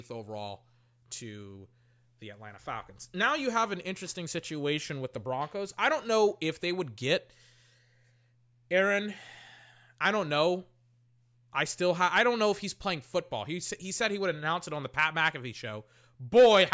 eighth overall to the Atlanta Falcons. Now you have an interesting situation with the Broncos. I don't know if they would get Aaron. I don't know. I still ha- I don't know if he's playing football. He he said he would announce it on the Pat McAfee show. Boy,